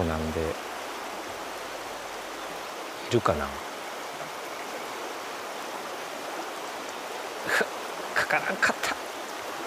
うなんでるかなかからんかった